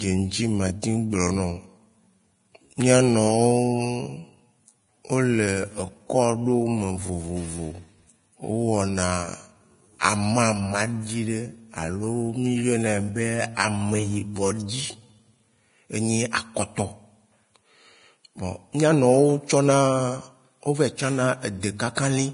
dze ŋtsi ma te gblɔ nao? Mía nɔ wo le ekɔ ɖo me vo vo vo. O wɔna ama dzi ɖe alo mí yɔnɛ be ame yibɔ ɖi. Enyi akɔtɔ. Bon, mía nɔ wo tsɔna, o vɛ tsana ede kãkã